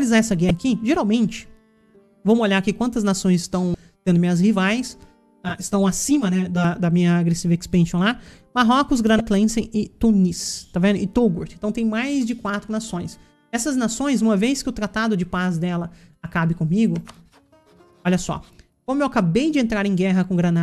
essa guerra aqui. Geralmente, vamos olhar aqui quantas nações estão sendo minhas rivais. Ah, estão acima, né, da, da minha agressiva Expansion lá. Marrocos, Granada, Tlemcen e Tunis, tá vendo? E Togurt. Então tem mais de quatro nações. Essas nações, uma vez que o tratado de paz dela acabe comigo, olha só, como eu acabei de entrar em guerra com Granada